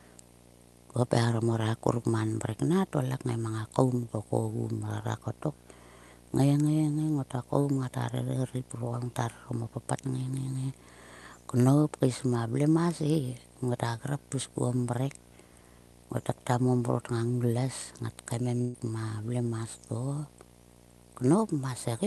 Khop eharom o reha akuruk man mrek na, to le kngai mang a koum to kogu mrara kotok. Ngai, ngai, ngai ngota koum ngata rere. Rreip, rurokol ngata rere orom o papat kngai, ngai knop keis ma vlemas he. Ngota grap pis kuon mrek. Ngotakta momrot ngang nglues. Ngat kaememik ma vlemas to, knop ma segein